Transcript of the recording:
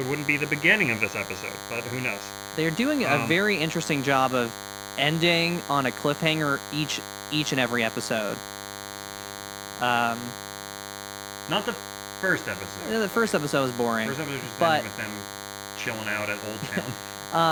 wouldn't be the beginning of this episode, but who knows? They're doing a um, very interesting job of ending on a cliffhanger each each and every episode. Um, not the first episode. The first episode was boring. First episode just but, with them chilling out at Old Town.